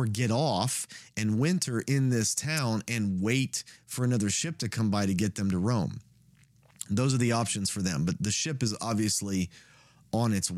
get off and winter in this town and wait for another ship to come by to get them to Rome. Those are the options for them, but the ship is obviously on its